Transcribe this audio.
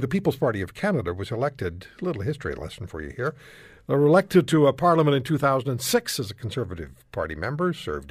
the People's Party of Canada, was elected. Little history lesson for you here. They uh, were elected to a parliament in 2006 as a Conservative Party member, served